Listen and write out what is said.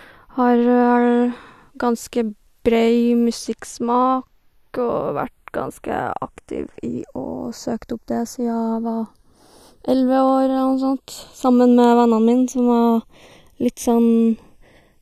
Har vel ganske brei musikksmak og vært ganske aktiv i å søkt opp det sia jeg var elleve år eller noe sånt, sammen med vennene mine, som var litt sånn